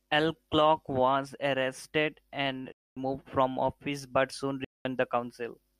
Alcock was arrested and removed from office but soon rejoined the Council.